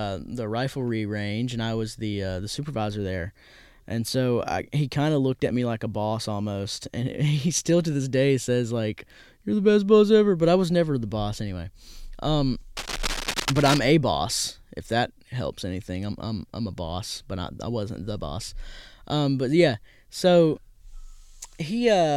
uh, the riflery range, and I was the uh, the supervisor there. And so I, he kind of looked at me like a boss almost, and he still to this day says like, "You're the best boss ever," but I was never the boss anyway. Um, but I'm a boss. If that helps anything, I'm I'm I'm a boss, but I, I wasn't the boss. Um, but yeah, so he uh,